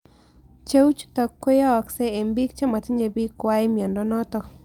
Cheu chutok ko yaakse eng' pik che matinye pik kwai miando notok